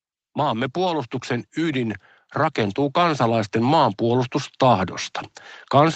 Maamme puolustuksen ydin rakentuu kansalaisten maanpuolustustahdosta,